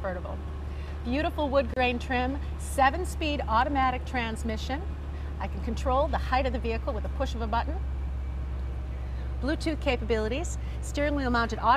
convertible. Beautiful wood grain trim, seven speed automatic transmission. I can control the height of the vehicle with a push of a button. Bluetooth capabilities, steering wheel mounted